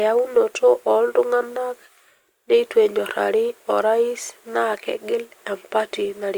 eyaunoto ooltung'anak leituenyorrari orais naa kegil empati